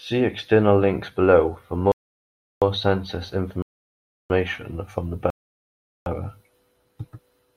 See external links below for more census information from the borough.